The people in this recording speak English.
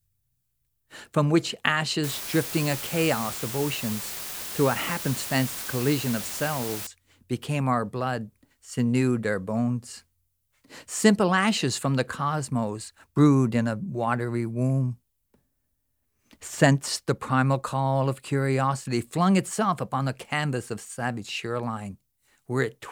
from which ashes drifting a chaos of oceans through a happenstance collision of cells became our blood, sinewed our bones. Simple ashes from the cosmos brewed in a watery womb. Since the primal call of curiosity flung itself upon the canvas of savage shoreline, where it